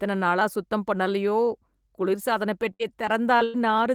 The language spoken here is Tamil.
எத்தன நாளா சுத்தம் பண்ணலையோ.. குளிர்சாதனப் பெட்டியத் தெறந்தாலே நாறுது